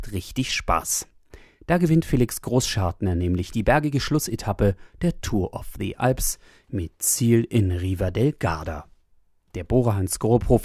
richtig Spaß. Da gewinnt Felix Großschartner nämlich die bergige Schlussetappe der Tour of the Alps mit Ziel in Riva del Garda. Der Borahans Gro-Profi